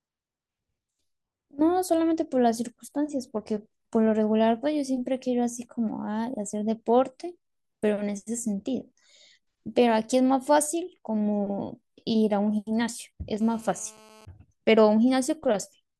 No, solamente por las circunstancias, porque por lo regular pues yo siempre quiero así como a hacer deporte, pero en ese sentido. Pero aquí es más fácil como ir a un gimnasio, es más fácil. pero un gimnasio CrossFit.